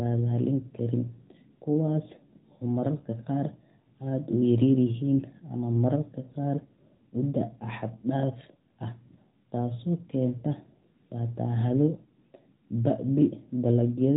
yaryar, taas oo keenta babii dakagyada